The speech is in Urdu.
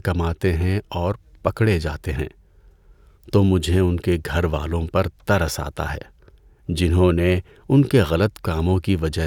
کماتے ہیں اور پکڑے جاتے ہیں، تو مجھے ان کے گھر والوں پر ترس آتا ہے جنہوں نے ان کے غلط کاموں کی وجہ